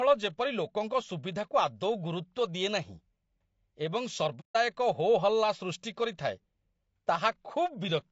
ସ୍ଥଳ ଯେପରି ଲୋକଙ୍କ ସୁବିଧାକୁ ଆଦୌ ଗୁରୁତ୍ୱ ଦିଏ ନାହିଁ ଏବଂ ସର୍ବଦା ଏକ ହୋ' ହଲ୍ଲା ସୃଷ୍ଟି କରିଥାଏ, ତାହା ଖୁବ୍